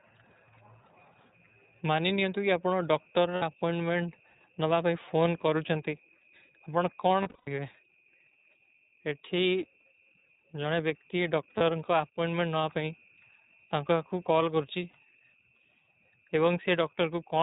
ମାନୀ ନିଯମ୍ତୁ କି ଆପକା ଡକ୍ଟର ଅପପୋଂଡ୍ମେଂଡ ନଵାପାଈ ଫୋନ କରୂଚନ ଥେ, ଆପକା କୌନ କୋହିଏ। ଏଠୀ ଜୋନେ ବେକ୍ତୀ ଡକ୍ଟର ଅପପୋଂଡ୍ମେଂଡ ନଵାପାଈ, ତାଂକା କୁଛ କୌଲ କରୁଚୀ ଏବଂଗ ସେ ଡକ୍ଟର କୋ କୌନ